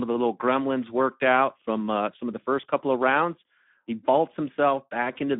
of the little gremlins worked out from uh, some of the first couple of rounds. He vaults himself back into